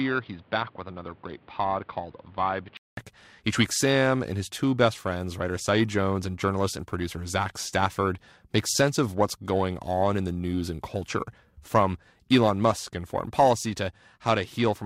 fear. He's back with another great pod called Vibe Check. Each week, Sam and his two best friends, writer Saeed Jones and journalist and producer Zach Stafford, make sense of what's going on in the news and culture. From Elon Musk and foreign policy to how to heal from